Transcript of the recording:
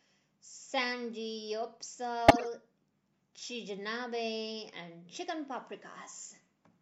Samgeyopsal Chigenabe and Chicken Paprikas